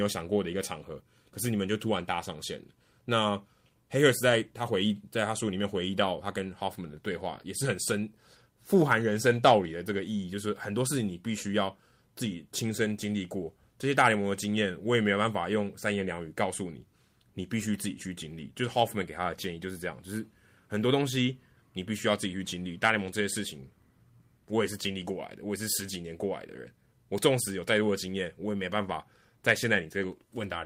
有想过的一个场合，可是你们就突然搭上线了。那 Hayhurst 在他回忆，在他书里面回忆到他跟 Hoffman 的对话，也是很深富含人生道理的这个意义，就是很多事情你必须要。自己亲身经历过这些大联盟的经验，我也没有办法用三言两语告诉你，你必须自己去经历。就是 m 夫 n 给他的建议就是这样，就是很多东西你必须要自己去经历。大联盟这些事情，我也是经历过来的，我也是十几年过来的人。我纵使有再多的经验，我也没办法在现在你这个问答